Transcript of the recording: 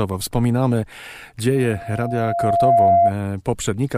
Wspominamy dzieje Radia Kortowo, e, poprzednika,